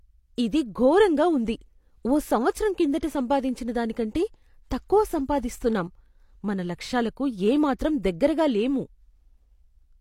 ఇది ఘోరంగా ఉంది! ఓ సంవత్సరం కిందట సంపాదించిన దాని కంటే తక్కువ సంపాదిస్తున్నాం, మన లక్ష్యాలకు ఏ మాత్రం దగ్గరగా లేము.